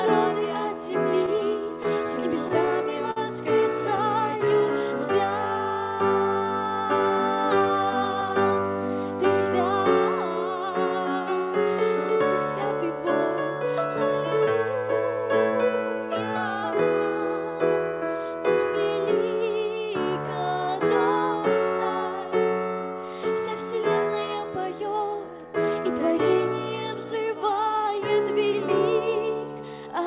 и творение взывает велик